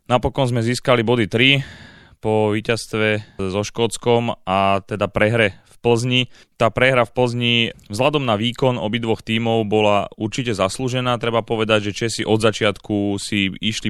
Napokon sme získali body 3 po víťazstve so Škótskom a teda prehre v Plzni. Tá prehra v Plzni vzhľadom na výkon obidvoch tímov bola určite zaslúžená. Treba povedať, že Česi od začiatku si išli